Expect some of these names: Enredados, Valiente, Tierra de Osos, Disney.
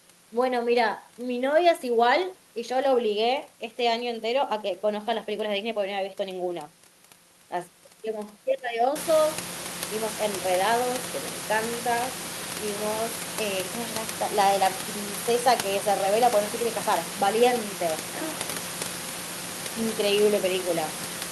Bueno, mira, mi novia es igual y yo la obligué este año entero a que conozca las películas de Disney porque no había visto ninguna. Así que vimos Tierra de Osos, vimos Enredados, que me encanta, vimos, eh, ¿cómo se llama esta? La de la princesa que se revela porque no se quiere casar, Valiente. Increíble película.